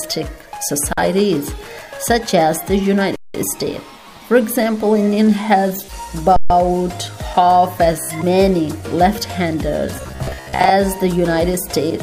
societies such as the United States. For example, India has about half as many left-handers as the United States.